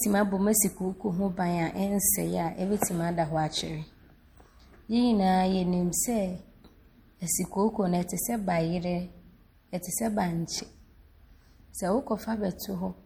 abɔ m’asikooko ho ban a ɔnsɛe a ɔbɛtim ada hɔ akyɛ. Yɛ nyinaa yɛnim sɛ, asikooko no, ɔte sɛ bayerɛ. Ɔte sɛ bankye. Sɛ wokɔfa bɛto hɔ